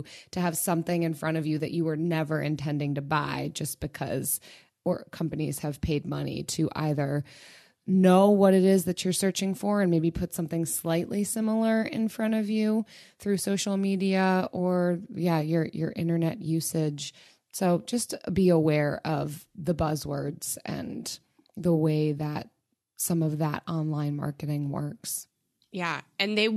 to have something in front of you that you were never intending to buy just because or companies have paid money to either know what it is that you're searching for and maybe put something slightly similar in front of you through social media or yeah your your internet usage so just be aware of the buzzwords and the way that some of that online marketing works. Yeah. And they